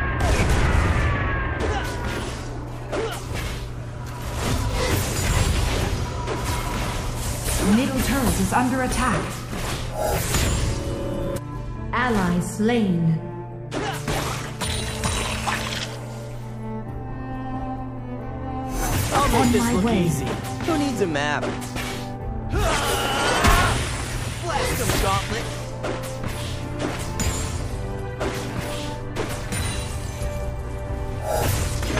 Middle turret is under attack. Ally slain. Let this look way. easy. Who needs a map? Blast him, Gauntlet!